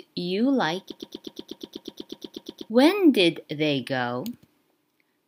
you like When did they go?